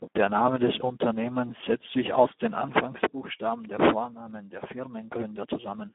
Der Name des Unternehmens setzt sich aus den Anfangsbuchstaben der Vornamen der Firmengründer zusammen.